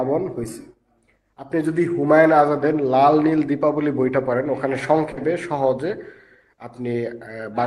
হয়েছে আপনি যদি হুমায়ুন আজাদের লাল নীল দীপাবলি বইটা পড়েন ওখানে সংক্ষেপে সহজে আপনি